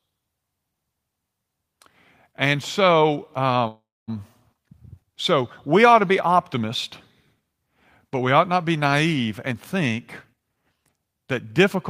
And so, um, so we ought to be optimist, but we ought not be naive and think that difficult